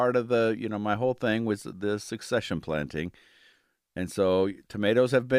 of the, you know, my whole thing was the succession planting. And so tomatoes have been